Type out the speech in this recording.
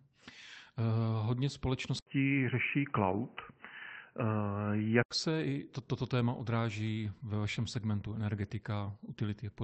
hodně společností řeší cloud. Uh, jak se i to, toto téma odráží ve vašem segmentu energetika, utility a